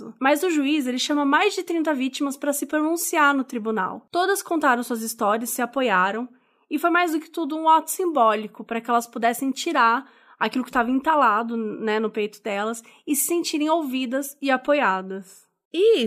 mas o juiz ele chama mais de 30 vítimas para se pronunciar no tribunal. Todas contaram suas histórias, se apoiaram, e foi mais do que tudo um ato simbólico para que elas pudessem tirar aquilo que estava entalado né, no peito delas e se sentirem ouvidas e apoiadas. E